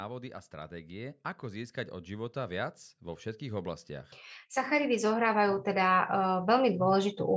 návody a stratégie, ako získať od života viac vo všetkých oblastiach. Sacharidy zohrávajú teda uh, veľmi dôležitú